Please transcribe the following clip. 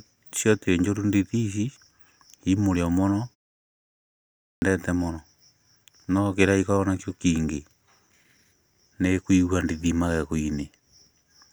cio tĩ njũru ndithi ici, i mũrĩo mũno, tũciendete mũno, no kĩrĩa gĩkoragwo nakĩo kĩingĩ nĩ kũigua ndithi magego-inĩ,